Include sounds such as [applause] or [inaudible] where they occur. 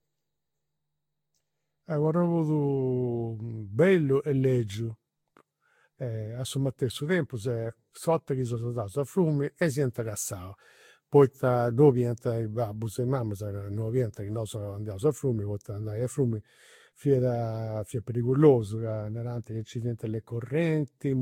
arregodu bellu e legiu, a su matessu tempu est s'orta chi seus andaus a frumini e s'iant cassau, poita non 'oliant i' babbus e i' mamas ca non 'oliant chi nosu andiaus a frumini poita andai a frumini fiat [hesitation] fiat perigulosu ca narant nci fiant le correnti, i